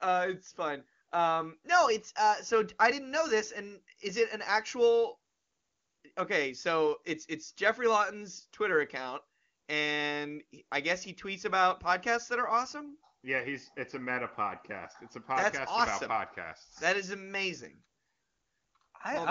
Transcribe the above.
uh, it's fine. Um, no, it's uh, so I didn't know this, and is it an actual? Okay, so it's it's Jeffrey Lawton's Twitter account, and I guess he tweets about podcasts that are awesome. Yeah, he's it's a meta podcast. It's a podcast awesome. about podcasts. That is amazing. I, I